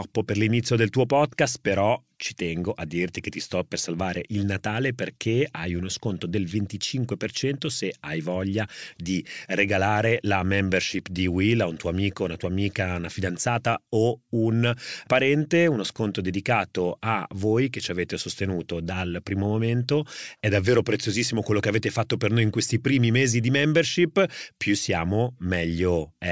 troppo per l'inizio del tuo podcast, però ci tengo a dirti che ti sto per salvare il Natale perché hai uno sconto del 25% se hai voglia di regalare la membership di Will a un tuo amico, una tua amica, una fidanzata o un parente, uno sconto dedicato a voi che ci avete sostenuto dal primo momento. È davvero preziosissimo quello che avete fatto per noi in questi primi mesi di membership, più siamo meglio